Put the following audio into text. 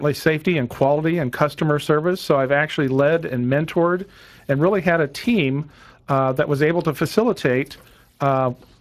safety and quality and customer service. So, I've actually led and mentored and really had a team uh, that was able to facilitate uh,